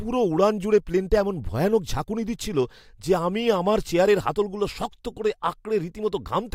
পুরো উড়ান জুড়ে প্লেনটা এমন ভয়ানক ঝাঁকুনি দিচ্ছিল যে আমি আমার চেয়ারের হাতলগুলো শক্ত করে আঁকড়ে রীতিমতো ঘামতে